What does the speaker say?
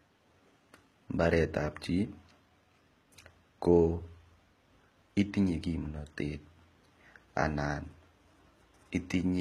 mbaret ab chi ko itinye kimnatet anan itinye